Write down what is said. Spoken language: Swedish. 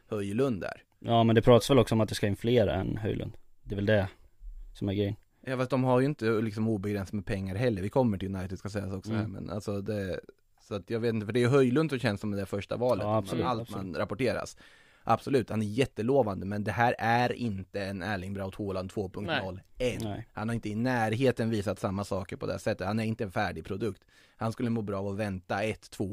Höjlund är. Ja men det pratas väl också om att det ska in fler än Höjlund. Det är väl det som är grejen. Ja fast de har ju inte liksom obegränsat med pengar heller. Vi kommer till United ska sägas också mm. här, men alltså det så att jag vet inte, för det är Höjlund som känns som det första valet, ja, absolut, allt absolut. man rapporteras. Absolut, han är jättelovande men det här är inte en Erling Braut Haaland 2.0 än. Nej. Han har inte i närheten visat samma saker på det här sättet. Han är inte en färdig produkt. Han skulle må bra av att vänta ett, två